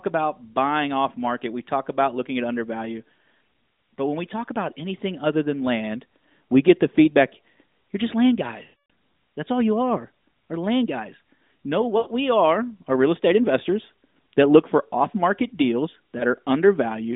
about buying off market we talk about looking at undervalue but when we talk about anything other than land we get the feedback you're just land guys that's all you are are land guys know what we are are real estate investors that look for off market deals that are undervalued